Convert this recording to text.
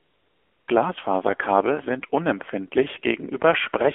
Glasfaserkabel sind unempfindlich gegen Übersprechen